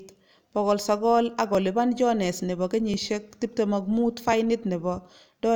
ak kolipan jones nebo kenyishek 25 fainit nebo